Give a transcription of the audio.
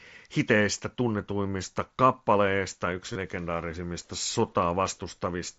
hiteistä tunnetuimmista kappaleista, yksi legendaarisimmista sotaa vastustavista